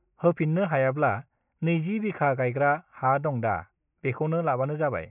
होफिन्नो हायाब्ला नैजि बिखा गाइग्रा हा दंदा बेखौनो लाबानो जाबाय